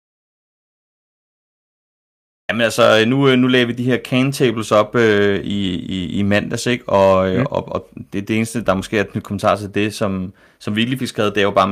men altså, nu, øh, nu lagde vi de her can tables op øh, i, i, i mandags, ikke? Og, øh, mm. og, og det, det eneste, der måske er et nyt kommentar til det, som, som virkelig fik skrevet, det er jo bare, at